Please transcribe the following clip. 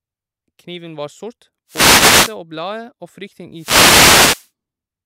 Kniven var sort, både skjeftet og bladet, og fryktinngytende stor.